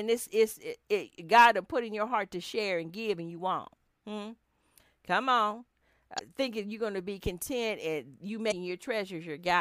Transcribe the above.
this is it, it, God to put in your heart to share and give, and you won't. Hmm? Come on, thinking you're going to be content and you making your treasures your